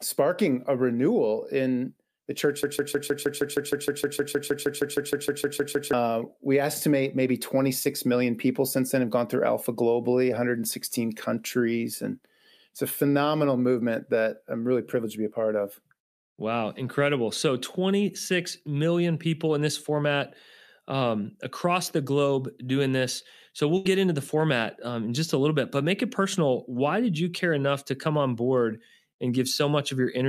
sparking a renewal in the church Uh, we estimate maybe 26 million people since then have gone through Alpha globally, 116 countries. And it's a phenomenal movement that I'm really privileged to be a part of. Wow, incredible. So 26 million people in this format um, across the globe doing this. So we'll get into the format um, in just a little bit, but make it personal. Why did you care enough to come on board and give so much of your